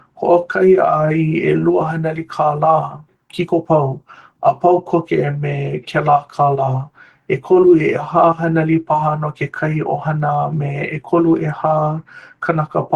hoʻokahi a i ʻelua haneli kālā kiko pau a pau koke me kēlā kālā ʻekolu i ʻehā haneli paha no kekahi ʻohana me ʻekolu ʻehā kanaka